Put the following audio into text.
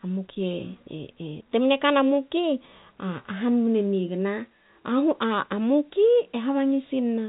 A muki te mne kana muki, a han mne nigna a muki e habangi sinna